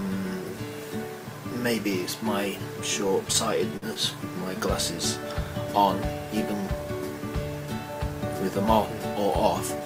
um, maybe it's my short-sightedness, my glasses on, even with them on or off.